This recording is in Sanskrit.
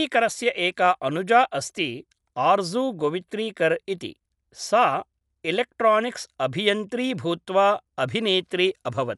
गोवित्रीकरस्य एका अनुजा अस्ति आर्ज़ू गोवित्रीकर् इति, सा इलेक्ट्रानिक्स् अभियन्त्री भूत्वा अभिनेत्री अभवत्